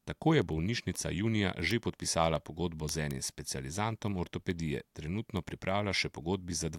Tako je bolnišnica junija že podpisala pogodbo z enim specializantom ortopedije, trenutno pripravlja še pogodbi za